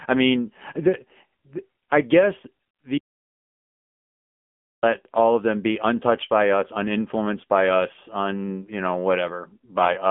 I mean, the, the, I guess the let all of them be untouched by us, uninfluenced by us, un you know whatever by